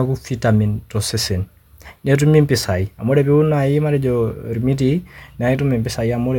vitamin tosesen. Netumi impisai, amu wore pee iun naai matejo irmitii, naa itum impisai amu wore